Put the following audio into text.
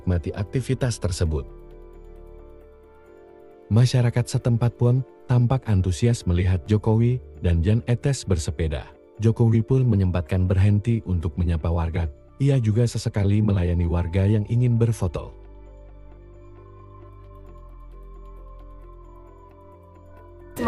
menikmati aktivitas tersebut. Masyarakat setempat pun tampak antusias melihat Jokowi dan Jan Etes bersepeda. Jokowi pun menyempatkan berhenti untuk menyapa warga. Ia juga sesekali melayani warga yang ingin berfoto.